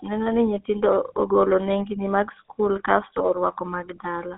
neno ni nyithindo ogolo nengni mag skul kasto orwako mag dala.